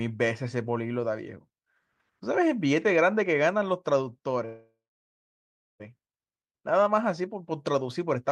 mil veces ese políglota, viejo. ¿Tú sabes el billete grande que ganan los traductores? Nada más así por, por traducir, por estar